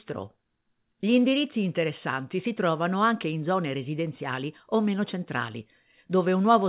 bistrò. Gli indirizzi interessanti si trovano anche in zone residenziali o meno centrali, dove un nuovo